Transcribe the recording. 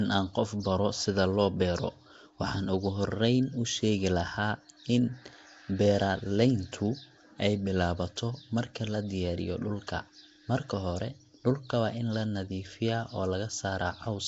in aan qof baro sida loo beero, waxaan ugu horreyn u sheegi lahaa in beeralayntu ay bilaabato marka la diyaariyo dhulka. Marka hore, dhulka waa in la nadiifiyaa oo laga saaraa cawska,